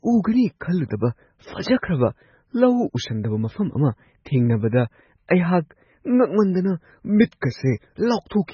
ꯎꯒꯅꯤ ꯈꯜꯂꯨꯗꯕ ꯐꯖꯈ꯭ꯔꯕ ꯂꯧ ꯎꯁꯟꯗꯕ ꯃꯐꯝ ꯑꯃ ꯊꯦꯡꯅꯕꯗ ꯑꯩꯍꯥꯛ ꯉꯛꯃꯟꯗꯅ ꯃꯤꯠꯀꯁꯦ ꯂꯥꯎꯊꯣꯛꯈꯤ